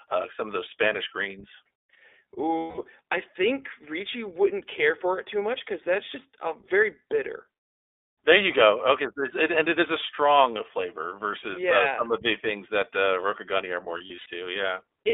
uh, some of those Spanish greens. Ooh, I think Ricci wouldn't care for it too much because that's just a uh, very bitter. There you go. Okay, it, and it is a strong flavor versus uh, yeah. uh, some of the things that uh, Rokugani are more used to. Yeah, it,